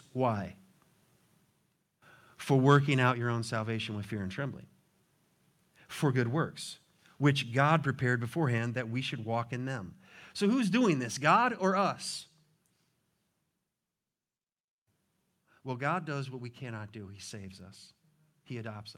Why? For working out your own salvation with fear and trembling, for good works, which God prepared beforehand that we should walk in them. So who's doing this, God or us? Well, God does what we cannot do. He saves us, He adopts